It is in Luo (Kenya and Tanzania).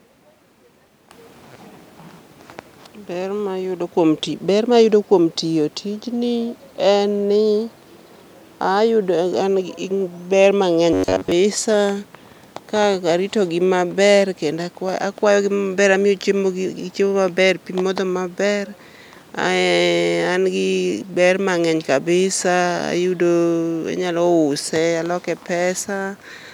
Ber mayudo kuom ti, ber mayudo kuom tiyo tijni en ni ayudo an en ber mabg'eny kabisa ka arito gi maber. Kendo akwayogi maber, amiyo chiemo gi chiemo maber pi modho maber. Ae an gi ber mang'eny kabisa, ayudo anyalo use aloke pesa.